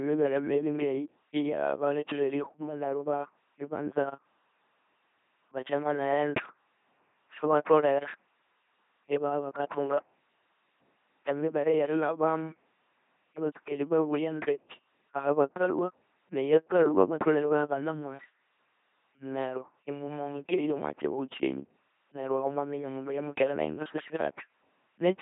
Emibere emibi ngeyo iya- eyabalethera erihuma neru ibanza bakyami na- ghenda. So batholhere ibabya ibakathunga emibere eyerilhabamu ibastuka eribabulhya ndeke ahabakalhwa, neyakalhwa batholere ibabya ibanamwasi neru imumwamukirirya omwakyihugho kyenyu. Neru ahu imwaminya omundu eyamwikere nayu ngasosire athi. Nekyindi